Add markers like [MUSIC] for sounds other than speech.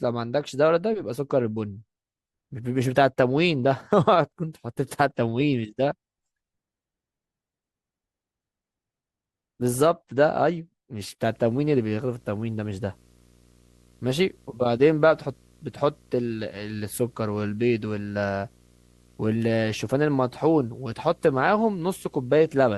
لو ما عندكش ده ولا ده بيبقى سكر البني مش مش بتاع التموين ده [LAUGHS] اوعى كنت حطيت بتاع التموين مش ده بالظبط ده أيوه مش بتاع التموين اللي بياخده في التموين ده مش ده ماشي وبعدين بقى بتحط بتحط ال- السكر والبيض وال والشوفان المطحون وتحط معاهم نص كوباية لبن